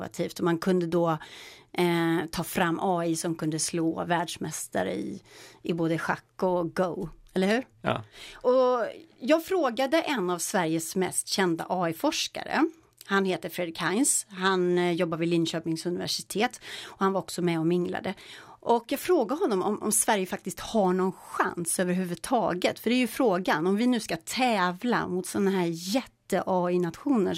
innovativt och man kunde då eh, ta fram AI som kunde slå världsmästare i, i både schack och Go. Eller hur? Ja. Och jag frågade en av Sveriges mest kända AI-forskare. Han heter Fredrik Heinz, han eh, jobbar vid Linköpings universitet och han var också med och minglade. Och jag frågade honom om, om Sverige faktiskt har någon chans överhuvudtaget. För det är ju frågan, om vi nu ska tävla mot sådana här jätte-AI-nationer